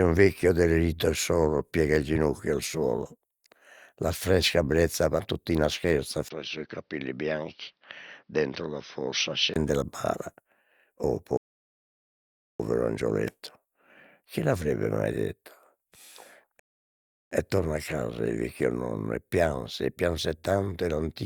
un vecchio derelitto e solo piega il ginocchio al suolo, la fresca brezza va tutti verso i capelli bianchi dentro la fossa scende la bara o povero angioletto chi l'avrebbe mai detto e torna a casa il vecchio nonno e pianse e pianse tanto e l'antico